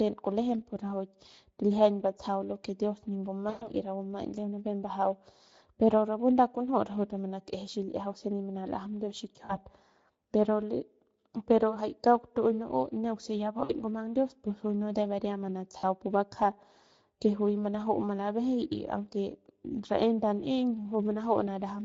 kulejem pu rajuik tiljiañ batsajau lo que dios nip mbumang y rapu maiñ lem nipep mbajau pero rapu nda kunju rajuik pu manak'eje xil'iajau se nip manal'ajam dios xikjiuat pero pero jay kauk tu'uey nu'u jay neuk se ya ba'ui ngumang dios pus juy ni debería mantsajau pu bakja que juy manaju malabejey y aunque rae ndan'eiñ juy manaju marajam